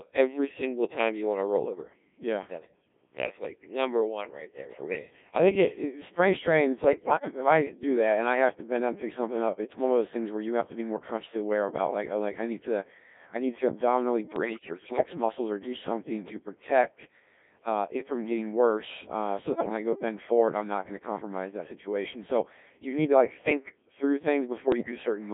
every single time you want to roll over yeah that's that's like number one right there for me. I think it, it sprain strain. It's like if I'm if I do that and I have to bend down to pick something up, it's one of those things where you have to be more consciously aware about like I like I need to, I need to abdominally brace or flex muscles or do something to protect. Uh, it from getting worse uh, so that when I go bend forward, I'm not going to compromise that situation. So you need to like think through things before you do certain